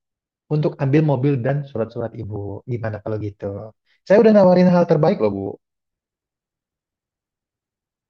untuk ambil mobil dan surat-surat ibu. Gimana kalau gitu? Saya udah nawarin hal terbaik loh, Bu.